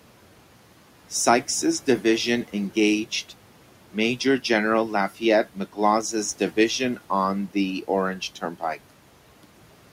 Sykes' division engaged Major General Lafayette McLaws' division on the Orange Turnpike.